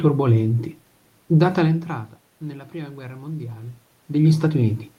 turbolenti data l'entrata nella Prima guerra mondiale degli Stati Uniti.